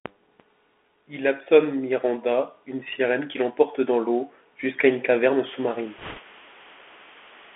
Il hameçonne Miranda, une sirène qui l'emporte dans l'eau jusqu'à une caverne sous-marine.